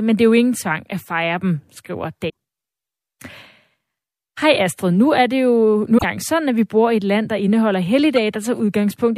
men det er jo ingen tvang at fejre dem, skriver Hej Astrid, nu er det jo nu engang sådan, at vi bor i et land, der indeholder helligdage, der tager udgangspunkt